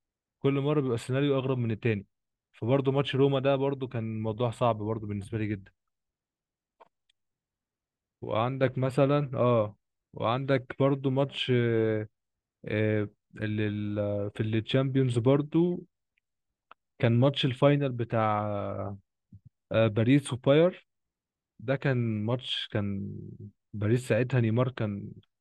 كل مره بيبقى السيناريو اغرب من التاني فبرضو ماتش روما ده برضو كان موضوع صعب برضو بالنسبه لي جدا وعندك مثلا اه وعندك برضو ماتش آه، ال- ال- في التشامبيونز برضو كان ماتش الفاينل بتاع آه، باريس وباير ده كان ماتش كان باريس ساعتها نيمار كان